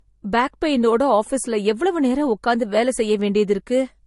Back பெயினோட ஆஃபீஸ்ல எவ்வளவு நேரம் உட்காந்து வேல செய்ய வேண்டியது இருக்கு.